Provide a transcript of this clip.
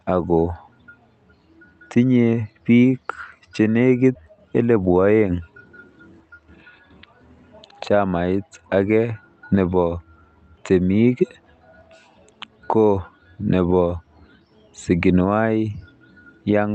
ako tinye biik che nekiit elebu oeng. Chamait age nebo temisiet ko Siginwai Young